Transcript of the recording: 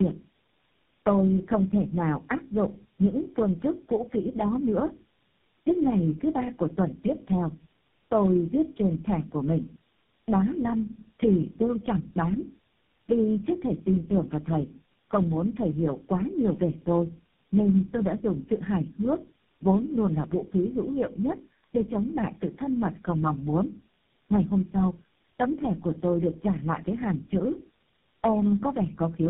biệt. Tôi không thể nào áp dụng những phương thức cũ kỹ đó nữa. Đến ngày thứ ba của tuần tiếp theo, tôi viết trên thẻ của mình đá lăn thì rêu chẳng bám. Vì chưa thể tin tưởng vào thầy, không muốn thầy hiểu quá nhiều về tôi, nên tôi đã dùng sự hài hước, vốn luôn là vũ khí hữu hiệu nhất để chống lại sự thân mật không mong muốn. Ngày hôm sau, tấm thẻ của tôi được trả lại với hàng chữ. Em có vẻ có khiếu